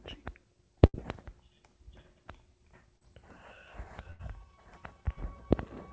watching.